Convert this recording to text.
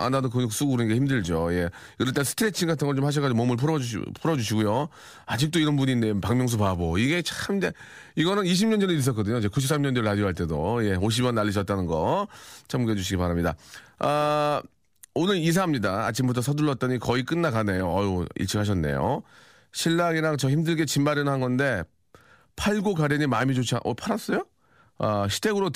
아, 나도 근육 쓰고 그런 그러니까 게 힘들죠. 예. 이럴 때 스트레칭 같은 걸 좀 하셔가지고 몸을 풀어주시, 풀어주시고요. 아직도 이런 분이 있네요. 박명수 바보. 이게 참, 이거는 20년 전에 있었거든요. 이제 93년 도에 라디오 할 때도. 예. 50원 날리셨다는 거 참고해 주시기 바랍니다. 아, 오늘 이사합니다. 아침부터 서둘렀더니 거의 끝나가네요. 어유 일찍 하셨네요. 신랑이랑 저 힘들게 짐 마련한 건데 팔고 가려니 마음이 좋지 않, 어, 팔았어요? 아, 시댁으로,